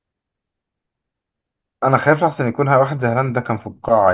انا خايف احسن يكون واحد زي هالاند ده كان في القاعة